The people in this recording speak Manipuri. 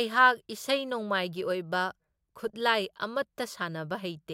ꯑꯩꯍꯥꯛ ꯏꯁꯩ ꯅꯣꯡꯃꯥꯏꯒꯤ ꯑꯣꯏꯕ ꯈꯨꯠꯂꯥꯏ ꯑꯃꯠꯇ ꯁꯥꯟꯅꯕ ꯍꯩꯇꯦ꯫